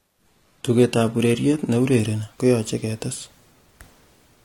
tuget ab ureryet neurereni koyoche ketes